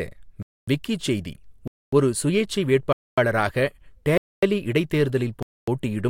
விக்கிசெய்தி ஒரு சுயேட்சை வேட்பாளராக டேலி இடைத்தேர்தலில் போட்டியிடும்